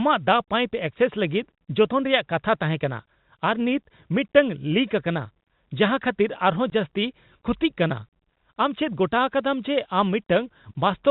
ᱟᱢᱟᱜ ᱫᱟᱜ pipe access ᱞᱟᱹᱜᱤᱫ ᱡᱚᱛᱚᱱ ᱨᱮᱭᱟᱜ ᱠᱟᱛᱷᱟ ᱛᱟᱦᱮᱸ ᱠᱟᱱᱟ, ᱟᱨ ᱱᱤᱛ ᱢᱤᱫᱴᱟᱝ ᱞᱤᱠ ᱟᱠᱟᱱᱟ ᱡᱟᱦᱟᱸ ᱠᱷᱟᱹᱛᱤᱨ ᱟᱨᱦᱚᱸ ᱡᱟᱹᱥᱛᱤ ᱠᱷᱚᱛᱤᱜ ᱠᱟᱱᱟ ! ᱟᱢ ᱪᱮᱫ ᱜᱚᱴᱟ ᱟᱠᱟᱫᱟᱢ ᱡᱮ ᱟᱢ ᱢᱤᱫᱴᱟᱝ ᱵᱟᱥᱛᱚᱵᱽ